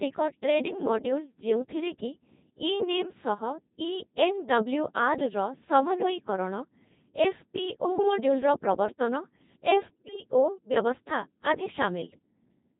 ଭିତ୍ତିକ trading module ଯେଉଁଥିରେ କି ଇ ନେମ୍‌ ସହ ଇ ଏନ୍‌.ଡବ୍ଲ୍ୟୁ.ଆର୍‌. ର ସମନ୍ୱୟିକରଣ, ଏଫ୍‌.ପି.ଓ. ମଡ୍ୟୁଲର ପ୍ରବର୍ତ୍ତନ, ଏଫ୍‌.ପି.ଓ. ବ୍ୟବସ୍ଥା ଆଦି ସାମିଲ ।